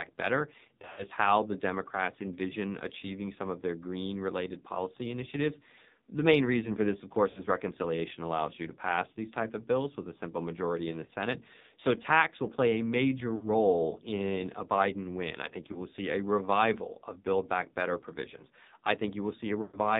Back Better. That is how the Democrats envision achieving some of their green related policy initiatives. The main reason for this, of course, is reconciliation allows you to pass these type of bills with a simple majority in the Senate. So tax will play a major role in a Biden win. I think you will see a revival of Build Back Back Better provisions. I think you will see a revival